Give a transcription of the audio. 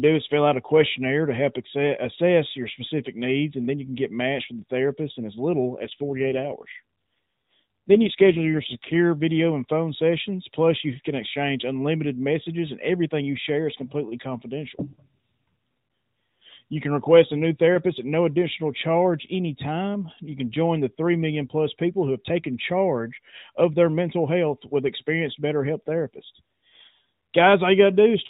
do is fill out a questionnaire to help assess your specific needs, and then you can get matched with a therapist in as little as 48 hours. Then you schedule your secure video and phone sessions, plus, you can exchange unlimited messages, and everything you share is completely confidential. You can request a new therapist at no additional charge anytime. You can join the 3 million plus people who have taken charge of their mental health with experienced BetterHelp therapists. Guys, all you got to do is